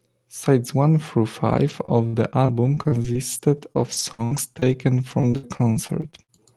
Sides one through five of the album consisted of songs taken from the concert.